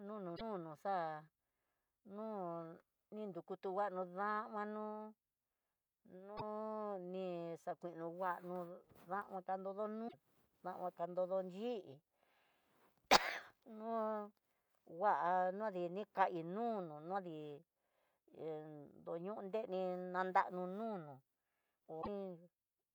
nunu nunu xa'a no ni nruku tu nguano damanú, nooo ni xakuin no nguanó damokuando no nu, dama kandoyo ni'í no kua no dini ka'í nunu no ndí hen oño dení nandano nunu, ho ni